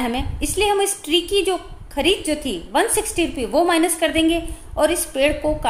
हमें इसलिए हम इस ट्री की जो खरीद जो थी वन सिक्सटी रुपये वो माइनस कर देंगे और इस पेड़ को